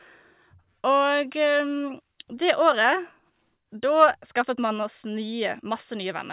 Og det året, da skaffet man oss nye masse nye venner.